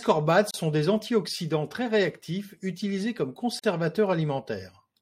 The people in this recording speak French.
ascorbates sont des antioxydants très réactifs utilisés comme conservateurs alimentaires.